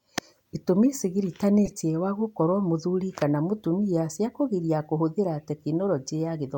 ĩtũmi cĩgiritanĩtie wa gũkorwo mũthuri kama mũtumia cia kũgiria kũhũthĩra Tekinoronjĩ ya